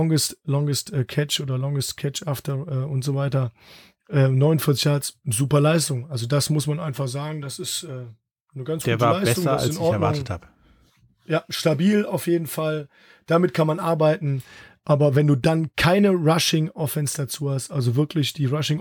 longest, longest äh, Catch oder longest Catch after äh, und so weiter. Äh, 49 Yards, super Leistung. Also das muss man einfach sagen, das ist äh, eine ganz Der gute war Leistung. Besser, das als ich erwartet habe. Ja, stabil auf jeden Fall. Damit kann man arbeiten. Aber wenn du dann keine Rushing Offense dazu hast, also wirklich die Rushing